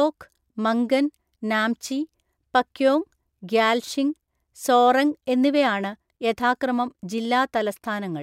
മംഗൻ, നാംചി, പക്യോങ്, ഗ്യാൽഷിംഗ്, സോറെംഗ് എന്നിവയാണ് യഥാക്രമം ജില്ലാ തലസ്ഥാനങ്ങൾ.